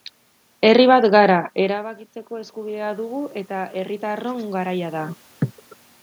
Herri bat gara, erabakitzeko eskubidea dugu eta herritarron garaia da.